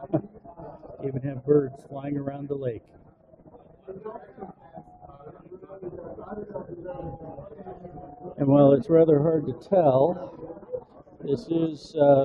Even have birds flying around the lake. And while it's rather hard to tell, this is a uh,